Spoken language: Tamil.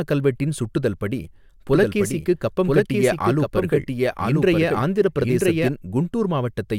கல்வெட்டின் சுட்டுதல் படி புலகேசிக்குக் கப்பம் கட்டிய ஆலுபர்கள் இன்றைய ஆந்திரப் பிரதேசத்தின் குண்டூர் மாவட்டத்தையும்